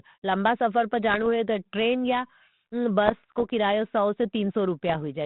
लंबा सफर पर जानू है तो ट्रेन या बस को किरायों सौ तीन सौ रुपया होई जाएं।